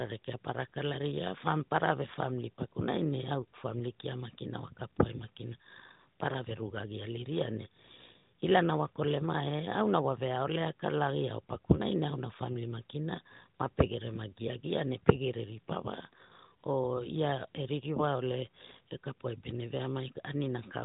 rekea para kalaria fani para ve famili pakunai ne au geku famili kia maki na kapuai makina para ve ruga agiliria ne ilana wa kolema eh auna famili makina mapegere ma giagia ne pegere ripa wa oh ia e ririwa ole e kapuna pene veamai an